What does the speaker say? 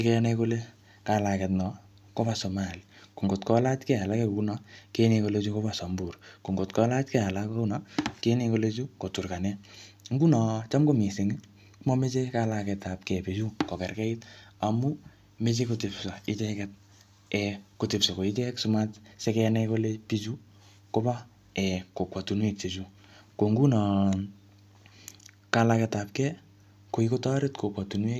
sikenai kole kalaget no kobo Somali. Ko ngotkolachkei alake kouno, kenae kole chu kobo Samburu. Ko ngotkolachkei alak kouno , kenae kele chu ko Turkanek. Nguno cham ko missing, mameche kalagetapkei bichu kokerkeit. Amu, meche kotepso icheket um kotepso ko ichek, simat-sikenai kole bichu kobo um kokwatunwek che chuu. Ko nguno, kalagetapkei, ko kikotoret kokwotunwek,